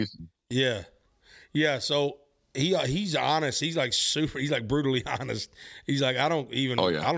Houston. Yeah, yeah. So he uh, he's honest. He's like super. He's like brutally honest. He's like I don't even. Oh, yeah. I don't